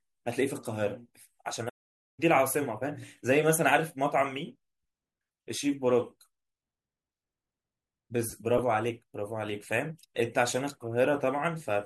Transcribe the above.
هتلاقيه في القاهره عشان دي العاصمه فاهم زي مثلا عارف مطعم مين الشيف براك بس برافو عليك برافو عليك فاهم انت عشان القاهره طبعا